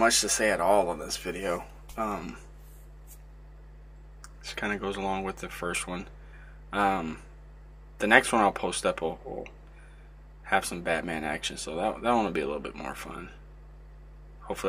much to say at all on this video. Um, this kind of goes along with the first one. Um, the next one I'll post up will, will have some Batman action, so that, that one will be a little bit more fun. Hopefully